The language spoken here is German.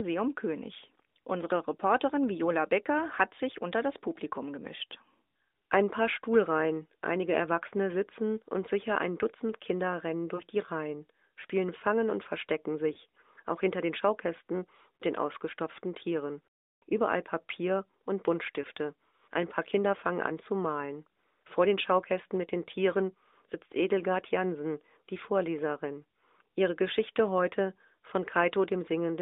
Museum König. Unsere Reporterin Viola Becker hat sich unter das Publikum gemischt. Ein paar Stuhlreihen, einige Erwachsene sitzen und sicher ein Dutzend Kinder rennen durch die Reihen, spielen Fangen und verstecken sich, auch hinter den Schaukästen den ausgestopften Tieren. Überall Papier und Buntstifte. Ein paar Kinder fangen an zu malen. Vor den Schaukästen mit den Tieren sitzt Edelgard Jansen, die Vorleserin. Ihre Geschichte heute von Kaito dem singenden